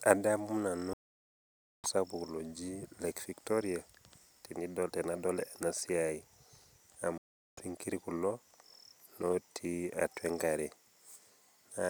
adamu nau sapuk loji lake victoria, tenadol ena siai, amu isinkir kulo. lotii atua enkare, naa